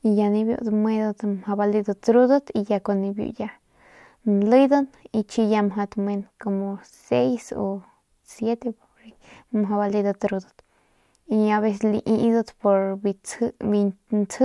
y ya kun nibiu ya naledan chiñi ya tamenan kumu 6 o siete mjau baledat ru ki drudat y pues aveces laidat pur biu nsjijiñ